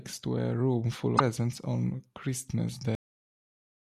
to a room full presents on Christmas day.